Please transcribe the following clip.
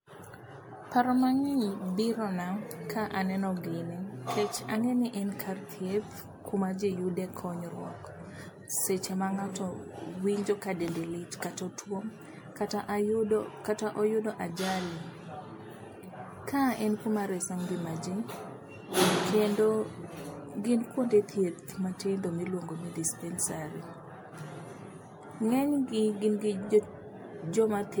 Paro mang'eny biro na ka aneno gini nikech ang'e ni en kar thieth kuma ji yude konyruok seche ma ng'ato winjo ka dende lit kata otuo. Kata ayudo oyudo ajali. Ka en kuma reso ngima ji kendo gin kuonde thieth matindo miluongo ni dispensary. Ng'eny gi gin gi joma